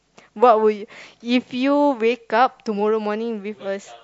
what would you if you wake up tomorrow morning with a